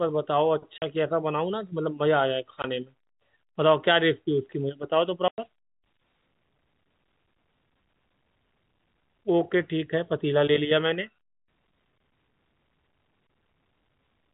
बस बताओ अच्छा कैसा बनाऊं ना कि मतलब मजा आ जाए खाने में बताओ क्या रेसिपी उसकी मुझे बताओ तो प्रॉपर ओके ठीक है पतीला ले लिया मैंने